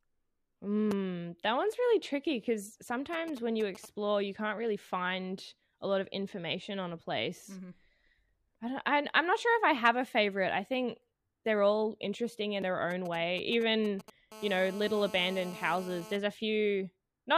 Mm, that one's really tricky because sometimes when you explore, you can't really find a lot of information on a place. Mm-hmm. I don't, I, I'm not sure if I have a favorite. I think they're all interesting in their own way. Even you know, little abandoned houses. There's a few,